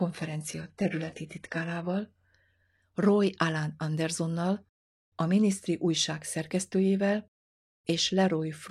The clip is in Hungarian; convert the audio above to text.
konferencia területi titkárával, Roy Alan Andersonnal, a minisztri újság szerkesztőjével és Leroy